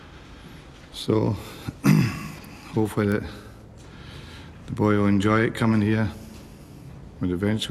So hopefully that the boy will enjoy it coming here, but eventually